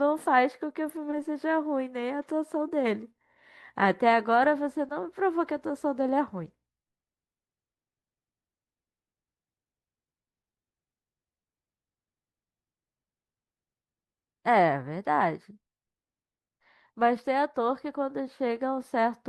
não faz com que o filme seja ruim, nem a atuação dele. Até agora você não me provou que a atuação dele é ruim. É, verdade. Mas tem ator que quando chega a um